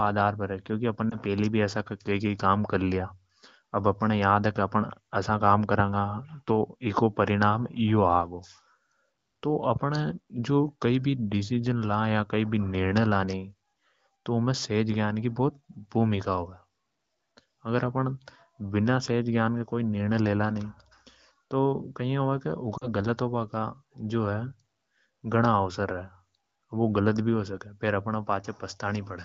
आधार पर रेवे। मतलब अपण फेलि भी असा काम कर लया अगर अब असा काम करंगा तो यो होगो। अपण है याद रेवे। निर्णय मे सहज ज्ञान की बोत भूमिका होवे। अगर अपन ईके बना कोई निर्णय ला तो ऊँके असफल हो बाका घणा अवसर रे।